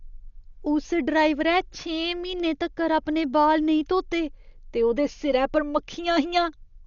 उस ड्राइवरै छें म्हीनें तक्कर अपने बाल नेईं धोते ते ओह्दे सिरै पर मक्खियां हियां।